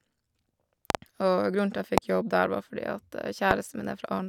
Og grunnen til jeg fikk jobb der, var fordi at kjæresten min er fra